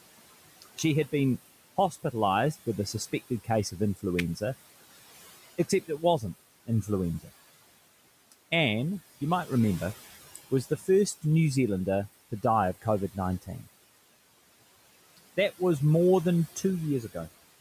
She had been hospitalised with a suspected case of influenza, except it wasn't influenza. Anne, you might remember, was the first New Zealander to die of COVID 19. That was more than two years ago.